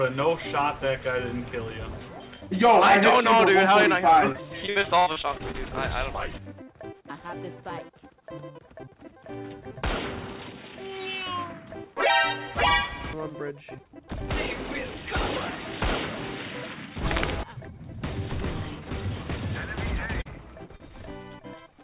no shot that guy didn't kill you. Yo, I, I don't know, dude. How did I? He missed all the shots, dude. I, I don't know. I have this bike. Come on, bridge. They will